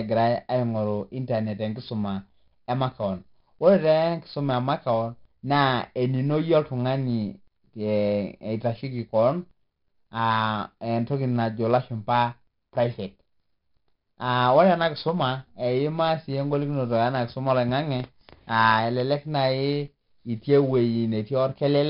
egirai aing'oru internet tenkisuma emakeon. Ore tenkisuma emakeon, naa enino yie oltung'ani le oitasheki keon, ah entoki najo ilashumpa private. Ah ore enakisuma, eimaa si egolikinoto ena kisuma oloing'ang'e, ah elelek nai itii ewei netii orkelele,